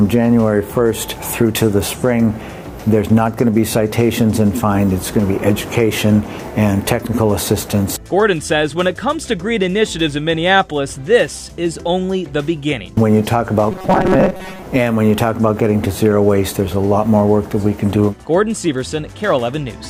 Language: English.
January 1st through to the spring, there's not going to be citations and fines. It's going to be education and technical assistance. Gordon says when it comes to green initiatives in Minneapolis, this is only the beginning. When you talk about climate and when you talk about getting to zero waste, there's a lot more work that we can do. Gordon Severson, KARE 11 News.